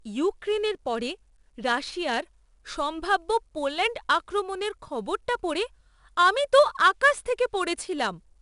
ইউক্রেনের পরে রাশিয়ার সম্ভাব্য পোল্যাণ্ড আক্রমণের খবরটা পড়ে আমি তো আকাশ থেকে পড়েছিলাম!